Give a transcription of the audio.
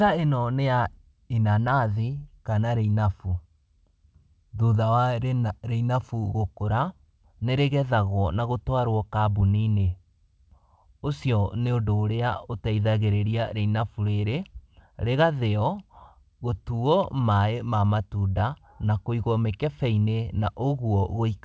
ĩno nĩ ya inanathi kana rĩinabu, thutha wa rĩna rĩinabu gũkura nĩ rĩgethagwo na gũtwarwo kambun-inĩ, ũcio nĩ ũndũ ũrĩa ũteithagĩrĩria rĩinabu rĩrĩ, rĩgathĩyo, gũtuwo maaĩ ma matunda, na kũĩgwo mĩkebe-inĩ na ũguo gwĩikara